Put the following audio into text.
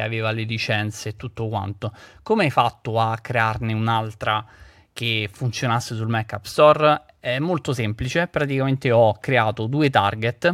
aveva le licenze e tutto quanto, come hai fatto a crearne un'altra che funzionasse sul Mac App Store? È molto semplice, praticamente ho creato due target